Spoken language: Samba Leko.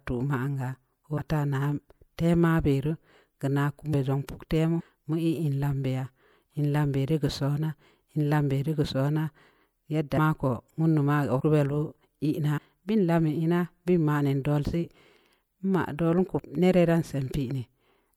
tuu man ga, oowaa maa taa na tem mabe ruu, geu naa kumke zong puktemu, mu ii in lam beya, in lamn beh ri keu sona-in lamn beh ri keu sona, yedda ma ko, ma odkuvel mu beud ii naa, bin lamnmun ina, manen dol sii, nmaa dol nkum nere dan siinpii nii,